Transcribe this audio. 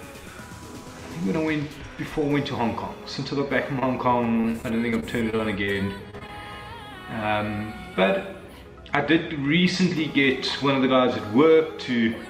think when I went, before I went to Hong Kong. Since I got back from Hong Kong, I don't think I've turned it on again. Um, but I did recently get one of the guys at work to